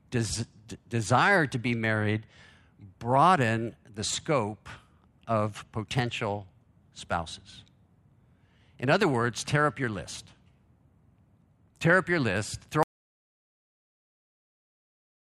des- desire to be married, broaden the scope of potential spouses. In other words, tear up your list. Tear up your list, throw